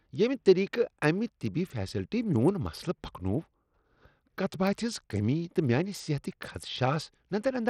ییٚمہ طریقہٕ امہ طبی فیسلٹی میون مسلہٕ پکنوو۔ کتھ باتھ ہنز کمی تہٕ میانہِ صحتٕکۍ خدشات نظر